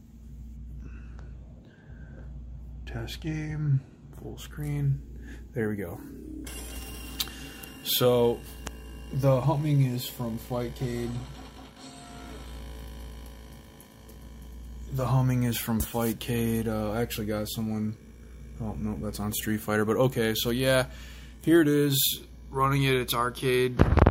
test game full screen there we go so the humming is from Fightcade the humming is from Fightcade. Uh, I actually got someone. Oh no, that's on Street Fighter. But okay, so yeah, here it is. Running it, it's arcade